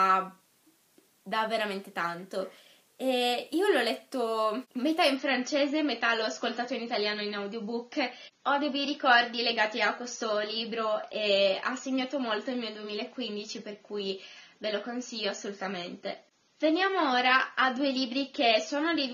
ma dà veramente tanto. E io l'ho letto metà in francese, metà l'ho ascoltato in italiano in audiobook. Ho dei ricordi legati a questo libro e ha segnato molto il mio 2015, per cui ve lo consiglio assolutamente. Veniamo ora a due libri che sono di